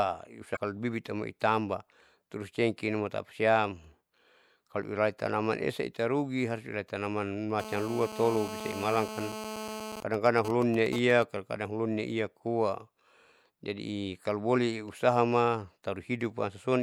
usaha kalobibit amoi utamba terus cenkinuma tapasiam kalo urai tanaman esa itarugi tatihasil tanaman macam lua tolo bisa imalan kan kadang kadang ahuloniteia terkadang honia lia koa, jadi ikaloboleh ihusaha numa taruhidupam soni